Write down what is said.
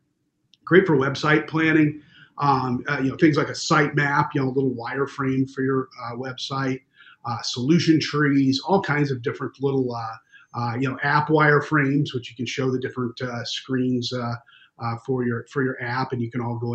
great for website planning, um, uh, you know, things like a site map, you know, a little wireframe for your uh, website, uh, solution trees, all kinds of different little, uh, uh, you know, app wireframes, which you can show the different uh, screens for your for your app, and you can all go